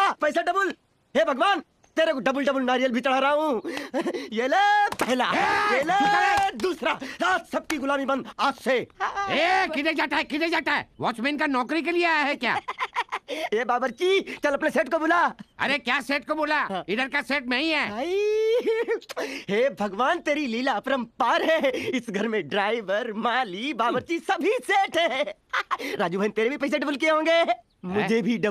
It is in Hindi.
पैसा डबल हे भगवान तेरे को डबल डबल नारियल भी चढ़ा रहा हूँ ये ले पहला ये ले दूसरा आज सबकी गुलामी बंद आज से किधर जाता है किधर जाता है वॉचमैन का नौकरी के लिए आया है क्या ए बाबरची चल अपने सेठ को बुला अरे क्या सेठ को बुला हाँ। इधर का सेठ मैं ही है हे भगवान तेरी लीला अपरंपार है इस घर में ड्राइवर माली बाबरची सभी सेठ है राजू भाई तेरे भी पैसे डबल किए होंगे मुझे भी